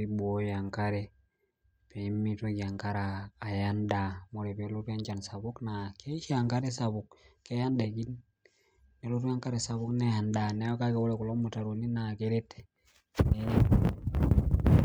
piibooyo enkare piimitoki enkare aya en'daa amu ore peelotu enchan sapuk naa keyau engare sapuk keya in'daiki Kelotu engare sapuk neya en'daa kake ore kulo mutaroni naa keret te